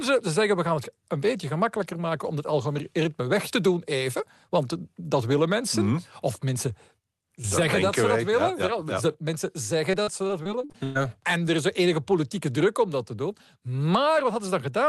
ze? Ze zeggen, we gaan het een beetje gemakkelijker maken om dat algoritme weg te doen even. Want dat willen mensen. Of mensen zeggen dat, ze dat willen. Ja, Mensen zeggen dat ze dat willen. En er is een enige politieke druk om dat te doen. Maar wat hadden ze dan gedaan?